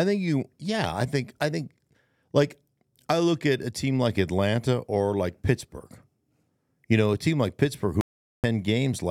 think you, yeah, I think, I think, like, I look at a team like Atlanta or like Pittsburgh you know, a team like Pittsburgh, who 10 games